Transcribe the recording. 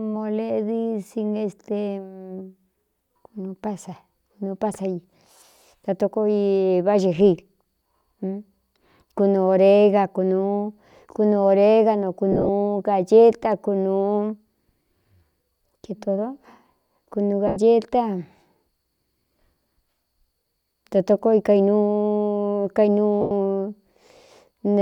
moledi sing este kunupásaunūupásai da tko váꞌcegíkn ōrea kunuu ōrega no kunūu gageta kunūúketōdo kunuu gāgeta da tko